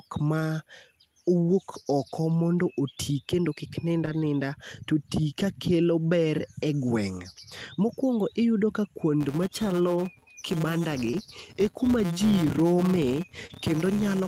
ma owuok oko mondo oti kendo kik nind aninda to oti ka kelo ber e gweng'. Mokwongo iyudo ka kuonde machalo kibandagi e kuma ji rome, kendo nyalo kata